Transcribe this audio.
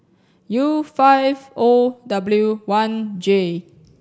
U five O W one J